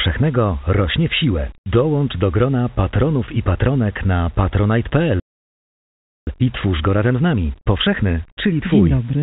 Powszechnego rośnie w siłę. Dołącz do grona patronów i patronek na patronite.pl i twórz go razem z nami. Powszechny, czyli Twój. Dzień dobry